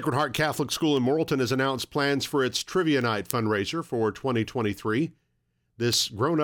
Heart Catholic School in Morrilton has announced plans for its Trivia Night fundraiser for 2023. This grown-ups